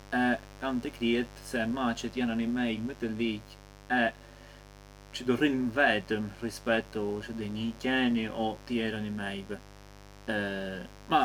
e kanë te kryet se maçet janë animej më të ligjë e çë do rrinë vetëm rispetu çë di, njëi qeni o tjerë animejve, ma